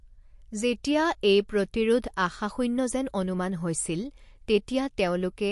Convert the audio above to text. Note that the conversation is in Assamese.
যেতিয়া এই প্ৰতিৰোধ আশাশূন্য যেন অনুমান হৈছিল, তেতিয়া তেওঁলোকে